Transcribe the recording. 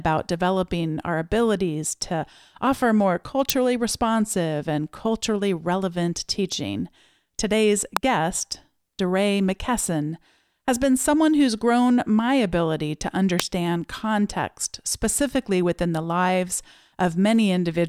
about developing our abilities to offer more culturally responsive and culturally relevant teaching. Today's guest, DeRay McKesson, has been someone who's grown my ability to understand context, specifically within the lives of many individuals